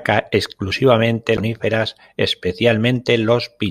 ataca exclusivamente coníferas, especialmente los